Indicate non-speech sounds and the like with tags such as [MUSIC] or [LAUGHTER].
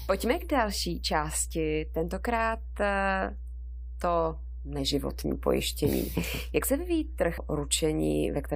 Pojďme k další části. Tentokrát eh, to neživotní pojištění. [LAUGHS] Jak se vyvíjí trh ručení, ve kterém